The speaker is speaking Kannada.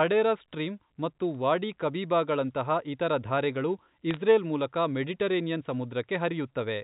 ಹಡೇರಾ ಸ್ಟ್ರೀಮ್ ಮತ್ತು ವಾಡಿ ಕಬೀಬಾಗಳಂತಹ ಇತರ ಧಾರೆಗಳು ಇಸ್ರೇಲ್ ಮೂಲಕ ಮೆಡಿಟರೇನಿಯನ್ ಸಮುದ್ರಕ್ಕೆ ಹರಿಯುತ್ತವೆ.